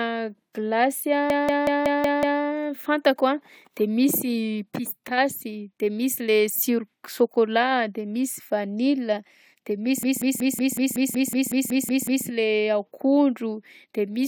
gilasy a fantako a: de misy pistasy, de misy le siro k- sôkôla de misy vanila de misy le akondro de misy